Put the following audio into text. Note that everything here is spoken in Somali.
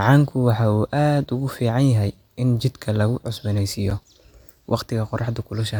macaanku waxa uu aad ugu fiican yahay in jidhka lagu cusboonaysiiyo wakhtiga qorraxdu kulushahay.